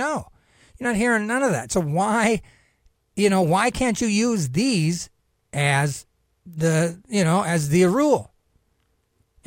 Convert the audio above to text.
No, you're not hearing none of that. So why, you know, why can't you use these as the, you know, as the rule